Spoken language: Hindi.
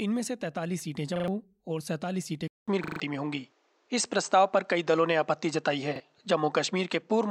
इनमें से तैतालीस सीटें जम्मू और सैतालीस सीटें कश्मीर घाटी में होंगी इस प्रस्ताव पर कई दलों ने आपत्ति जताई है जम्मू कश्मीर के पूर्व